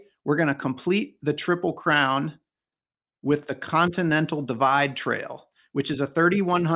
we're going to complete the Triple Crown with the Continental Divide Trail, which is a 3,100